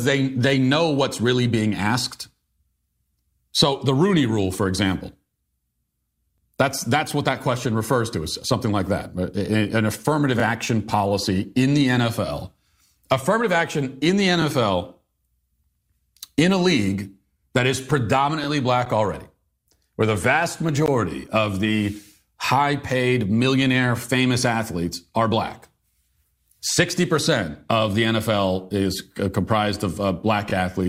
they they know what's really being asked. So the Rooney rule, for example. That's that's what that question refers to, is something like that. An affirmative action policy in the NFL. Affirmative action in the NFL in a league that is predominantly black already, where the vast majority of the high paid millionaire famous athletes are black. 60% of the NFL is comprised of uh, black athletes,